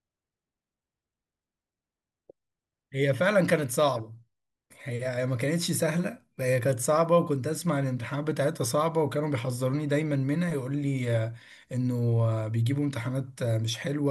هي فعلا كانت صعبه هي هي ما كانتش سهله هي كانت صعبه وكنت اسمع الامتحانات بتاعتها صعبه وكانوا بيحذروني دايما منها يقول لي آه، انه آه، بيجيبوا امتحانات آه، مش حلوه